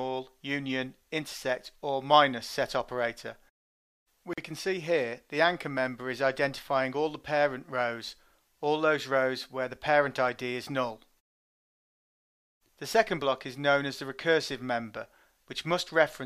all, union, intersect or minus set operator. We can see here the anchor member is identifying all the parent rows, all those rows where the parent ID is null. The second block is known as the recursive member which must reference